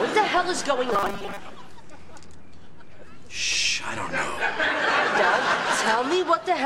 What the hell is going on here? Shh, I don't know. Doug, tell me what the